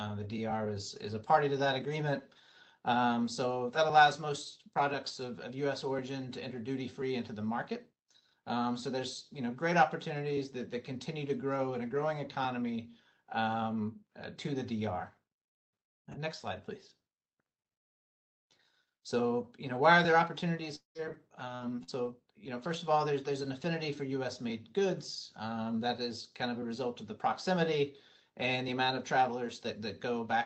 Uh, the DR is is a party to that agreement. Um, so that allows most products of, of U.S. origin to enter duty-free into the market. Um, so there's you know great opportunities that, that continue to grow in a growing economy um, uh, to the DR. Next slide, please. So, you know, why are there opportunities here? Um, so, you know, first of all, there's there's an affinity for U.S. made goods. Um, that is kind of a result of the proximity and the amount of travelers that, that go back